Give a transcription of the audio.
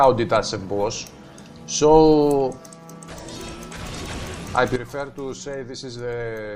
count it as a boss. So, I prefer to say this is the